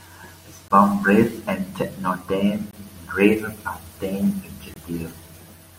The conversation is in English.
The song's riff and techno dance rhythm are then introduced.